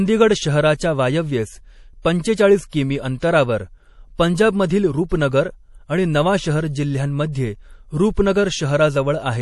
चंदीगड शहराच्या वायव्येस पंचेचाळीस किमी अंतरावर, पंजाबमधील रुपनगर आणि नवांशहर जिल्ह्यांमध्ये, रूपनगर शहराजवळ आहे.